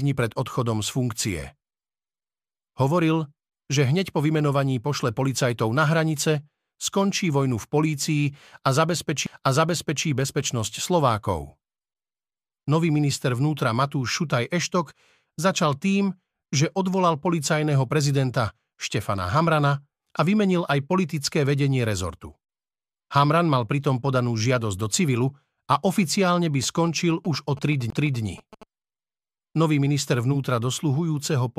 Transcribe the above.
dni pred odchodom z funkcie. Hovoril, že hneď po vymenovaní pošle policajtov na hranice, skončí vojnu v polícii a zabezpečí bezpečnosť Slovákov. Nový minister vnútra Matúš Šutaj Eštok začal tým, že odvolal policajného prezidenta Štefana Hamrana a vymenil aj politické vedenie rezortu. Hamran mal pritom podanú žiadosť do civilu a oficiálne by skončil už o tri dni. Nový minister vnútra dosluhujúceho